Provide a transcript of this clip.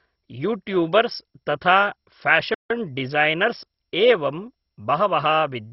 YouTubers तथा fashion designers एवं बहवः